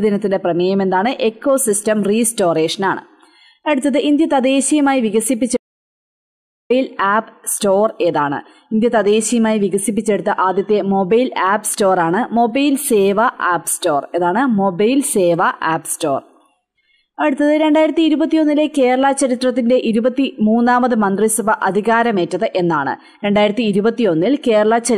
ദിനത്തിന്റെ പ്രമേയം എന്താണ് എക്കോ സിസ്റ്റം റീസ്റ്റോറേഷൻ ആണ് അടുത്തത് ഇന്ത്യ തദ്ദേശീയമായി വികസിപ്പിച്ചെടുത്ത മൊബൈൽ ആപ്പ് സ്റ്റോർ ഏതാണ് ഇന്ത്യ തദ്ദേശീയമായി വികസിപ്പിച്ചെടുത്ത ആദ്യത്തെ മൊബൈൽ ആപ്പ് സ്റ്റോർ ആണ് മൊബൈൽ സേവ ആപ്പ് സ്റ്റോർ ഏതാണ് മൊബൈൽ സേവ ആപ്പ് സ്റ്റോർ അടുത്തത് രണ്ടായിരത്തി ഇരുപത്തിയൊന്നിലെ കേരള ചരിത്രത്തിന്റെ ഇരുപത്തി മൂന്നാമത് മന്ത്രിസഭ അധികാരമേറ്റത് എന്നാണ് രണ്ടായിരത്തി ഇരുപത്തിയൊന്നിൽ കേരള